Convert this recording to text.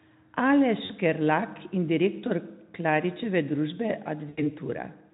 Aleš Škerlak je direktor Klaričeve družbe Adventura.